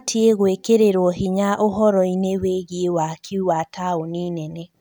ũbatiĩ gũĩkĩrĩrwo hinya ũhoro-inĩ wĩgiĩ waaki wa taũni nene